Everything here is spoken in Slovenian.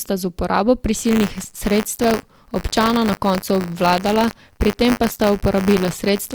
sta z uporabo prisilnih sredstev občana na koncu obvladala, pri tem pa sta uporabila sredstva